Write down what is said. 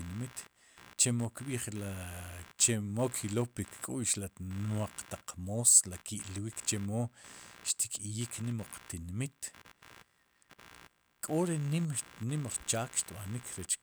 tinmiit, chemo kb'iij la chemo klow puk k'u'x ri nmaq taq moos. ri ki'lwiik chemo xtk'iyik nim wu qtinmiit, k'o ri nim, nim ri chaak xtb'anik rech